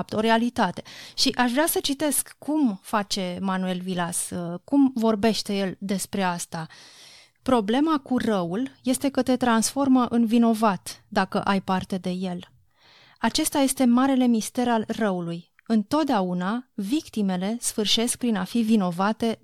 o realitate. Și aș vrea să citesc cum face Manuel Vilas, uh, cum vorbește el despre asta. Problema cu răul este că te transformă în vinovat dacă ai parte de el. Acesta este marele mister al răului, Întotdeauna, victimele sfârșesc prin a fi vinovate